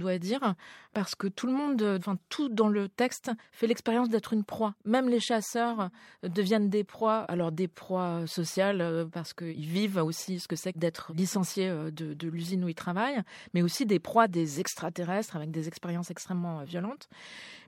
dois dire, parce que tout le monde, enfin tout dans le texte, fait l'expérience d'être une proie. Même les chasseurs euh, deviennent des proies, alors des proies euh, sociales, euh, parce qu'ils vivent aussi ce que c'est que d'être licencié de, l'usine où ils travaillent, mais aussi des proies des extraterrestres avec des expériences extrêmement violentes.